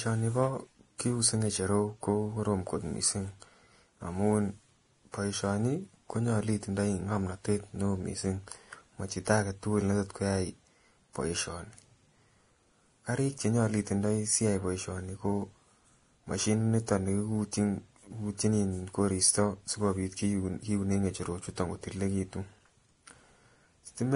Boisionibo kiuse ngecherok kokorom kot missing amun boisioni konyolu itindoi ngomnotet neoo missing mochito aketul netot koyai boisioni. Karik chenyolu itindoi siyai boisioni ko moshinit niton nikikikutyin kikuktyin in koristo sikobit kiun kiunen ngecherok chuton kotililekitun. stimet